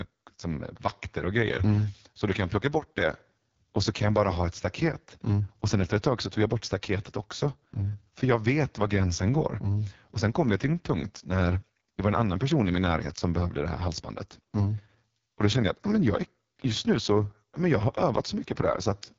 som vakter och grejer. Mm. Så du kan plocka bort det och så kan jag bara ha ett staket. Mm. Och sen efter ett tag så tog jag bort staketet också. Mm. För jag vet var gränsen går. Mm. Och Sen kom det till en punkt när det var en annan person i min närhet som behövde det här halsbandet. Mm. Och Då kände jag att men jag är, just nu så men jag har övat så mycket på det här så att